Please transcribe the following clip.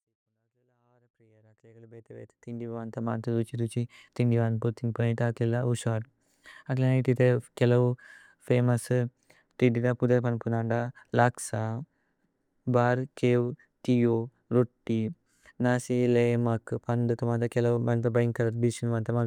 ഇപുന। അക്ല നേതു ആഹര പ്രീരേ അക്ല നേതു। ബേതേ ഥിന്ദി വന്തമന്ത ദുഛി ദുഛി। ഥിന്ദി വന്തമന്ത ദുഛി ദുഛി। അക്ല നേതു ഇഥ കേലൌ ഫമോഉസ് ഹിന്ദി। ധ പുദേ പന്പുനന്ദ ലക്സ ഭര് കേവ്। തിഓ രോത്തി നസി ലയമക്। പന്ദിഥു മത കേലൌ മന്ത ബന്കര। ദിശിന് മത